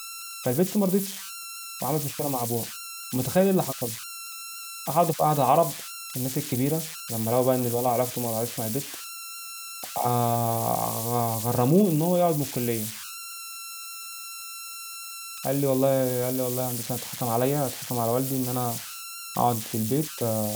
فالبنت ما رضتش وعملت مشكله مع ابوها متخيل إيه اللي حصل قعدوا في قعده عرب الناس الكبيره لما لقوا بقى ان الولد علاقته ما ضاعتش مع البنت آه، غرموه ان هو يقعد من الكليه قال لي والله قال لي والله يا هندسة اتحكم عليا اتحكم على والدي ان انا اقعد في البيت آه،